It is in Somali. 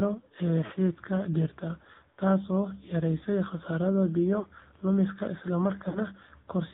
xididka dhirta, taasoo yareysa khasaaraha biyo lumiska isla markaana kordhisa